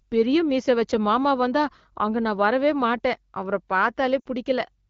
பெரிய மீச வச்ச மாமா வந்தா , அங்க நான் வரவே மாட்டேன். அவர பார்த்தாலே புடிக்கல.